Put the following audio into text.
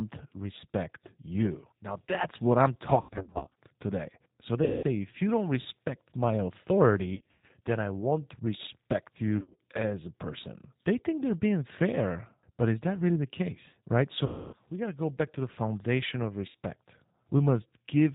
respect you. Now that's what I'm talking about today. So they say, if you don't respect my authority, then I won't respect you as a person. They think they're being fair, but is that really the case? Right? So we got to go back to the foundation of respect. We must give